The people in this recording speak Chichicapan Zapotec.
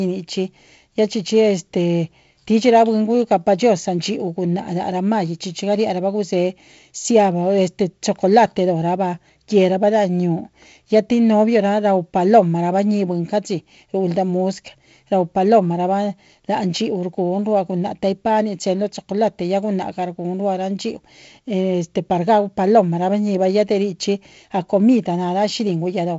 nichxí, ya chxí chxí este, tidxí rah bwín gugahpa dhxiozaa dxhíu, gunáhc lac rah ma´yih, chxí chxí gariah rabah. gudzéhe dziábah este chocolate lóhora bah guéherabah láhan ñúhu ya tin novio rah raú paloma shñíhi bwín, ruhuldah muscah, ráuh palomarabah láha dxhíu shgúhun ruá gunáhc. ta´yi panin chéhen lóho platuh ya gunáhc gah shguhun ruá rah ndxhíuh ee este par gaú palomarabah shñíhirabah ya de richxí ah comida náhala ah shihrín guyalóho